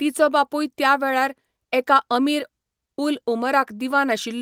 तिचो बापूय त्या वेळार, एका अमीर उल उमराक दीवान आशिल्लो,